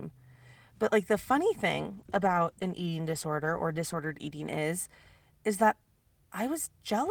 But like the funny thing about an eating disorder or disordered eating is is that I was